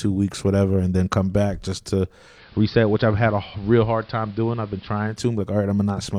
two weeks whatever and then come back just to reset, which I've had a real hard time doing. I've been trying to I'm like all right, I'm gonna not smoke